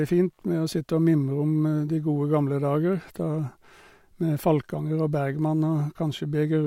fint med å sitte og mimre om de gode gamle dager da med Falkanger og Bergmann og kanskje Birger